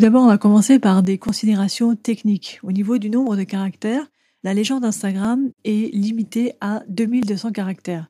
d'abord, on va commencer par des considérations techniques. Au niveau du nombre de caractères, la légende Instagram est limitée à 2200 caractères.